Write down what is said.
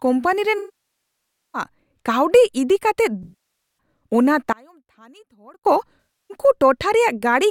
company ᱨᱮᱱ ᱠᱚᱣᱟᱜ ᱠᱟᱣᱰᱤ ᱤᱫᱤ ᱠᱟᱛᱮᱫ ᱚᱱᱟ ᱛᱟᱭᱚᱢ ᱛᱷᱟᱹᱱᱤᱛ ᱦᱚᱲ ᱠᱚ ᱩᱱᱠᱩ ᱴᱚᱴᱷᱟ ᱨᱮᱭᱟᱜ ᱜᱟᱹᱰᱤ